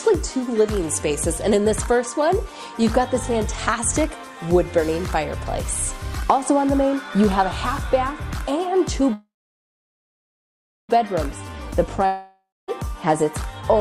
actually two living spaces, and in this first one, you've got this fantastic wood-burning fireplace. Also on the main, you have a half bath and two bedrooms. The primary has its